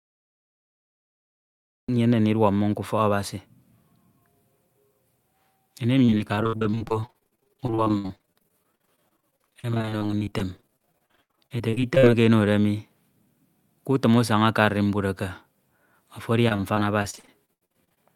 nyemde ndidwọk mmoñ k’utọk Abasi Ini emi nnyin emi nnyin Ikade ukpep mkpo ufuọk mmọñ ema eno Inñ Item ete ke item eke enode mi k’ufim usaña ke arimbud eke ofo adia mfan Abasi